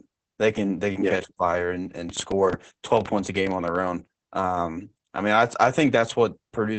They can they can catch fire and, and score 12 points a game on their own. Um, I mean, I, I think that's what Purdue's